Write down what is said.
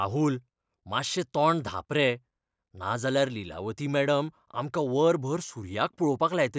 राहुल! मात्शें तोंड धांप रे, नाजाल्यार लीलावती मॅडम आमकां वरभर सुर्याक पळोवपाक लायतली.